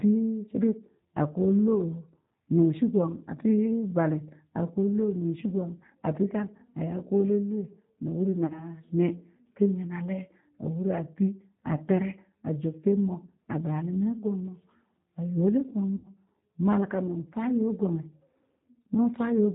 pi shiɓit a koo loo nungshigong a pi gbalit a koo loo nungshigong a pi kang a ya kolen lwe na ur na ne ti nyinale a ura pi a tere a job tem mo a bale mee gong mo a yole gong mal ka mon fa yoo gonghi mon fa yoo